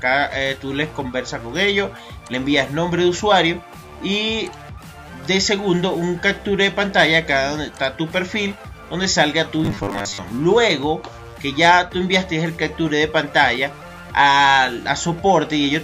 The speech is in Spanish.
acá eh, tú les conversas con ellos, le envías nombre de usuario y de segundo un capture de pantalla acá donde está tu perfil donde salga tu información. Luego que ya tú enviaste el capture de pantalla, a, a, soporte y ellos